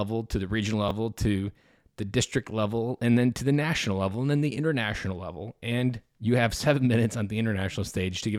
level to the regional level to the district level and then to the national level and then the international level. And you have seven minutes on the international stage to give